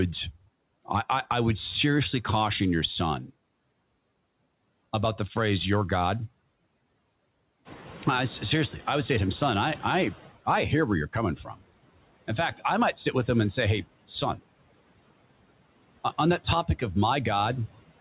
I, I would seriously caution your son about the phrase "your God." I, seriously, I would say to him, son, I, I, I hear where you're coming from. In fact, I might sit with him and say, hey, son, on that topic of my God,